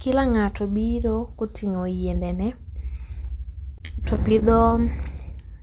kila ng'ato biro koting'o yiendene to pidho